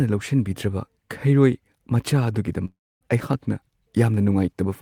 ꯂꯧꯁꯤꯟꯕꯤꯗ꯭ꯔꯕ ꯈꯩꯔꯣꯏ ꯃꯆꯥ ꯑꯗꯨꯒꯤꯗꯃꯛ ꯑꯩꯍꯥꯛꯅ ꯌꯥꯝꯅ ꯅꯨꯡꯉꯥꯏꯇꯕ